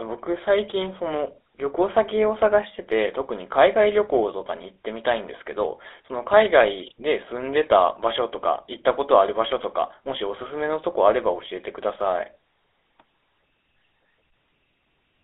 の、僕最近その旅行先を探してて、特に海外旅行とかに行ってみたいんですけど、その海外で住んでた場所とか、行ったことある場所とか、もしおすすめのとこあれば教えてください。